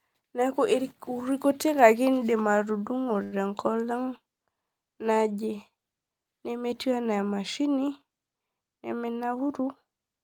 neaku irkutik ake indim atudungo tenkolong naje nemetiu ana emashini nemenauri